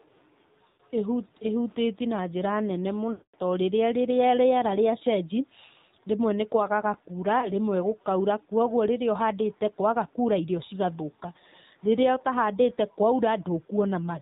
Ĩhu ĩhutĩtie na njĩra nene mũno to rĩ rĩrĩa rĩera rĩacenji, rĩmwe nĩkwaga kura, rĩmwe gũkaura, koguo rĩrĩa ũhandĩte kwaga kura irio cigathũka, rĩrĩa ũtahandĩte, kwaura ndũkuona